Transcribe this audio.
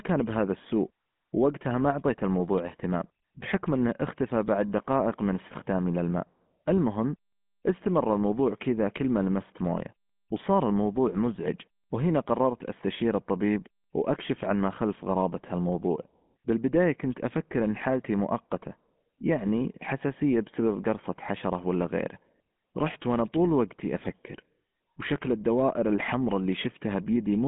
كان بهذا السوء ووقتها ما أعطيت الموضوع اهتمام بحكم أنه اختفى بعد دقائق من استخدامي للماء المهم استمر الموضوع كذا كل ما لمست موية وصار الموضوع مزعج وهنا قررت أستشير الطبيب وأكشف عن ما خلف غرابة هالموضوع بالبداية كنت أفكر أن حالتي مؤقتة يعني حساسية بسبب قرصة حشرة ولا غيره رحت وأنا طول وقتي أفكر وشكل الدوائر الحمراء اللي شفتها بيدي مو